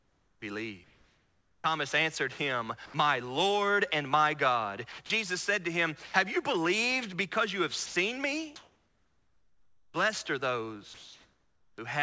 believe. Thomas answered him, My Lord and my God. Jesus said to him, Have you believed because you have seen me? Blessed are those who have